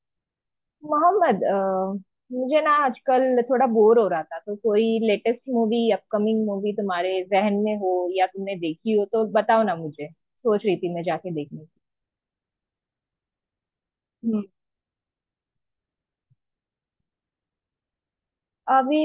मोहम्मद अ, मुझे ना आजकल थोड़ा बोर हो रहा था तो कोई लेटेस्ट मूवी अपकमिंग मूवी तुम्हारे जहन में हो या तुमने देखी हो तो बताओ ना मुझे सोच रही थी मैं जाके देखने की हम्म अभी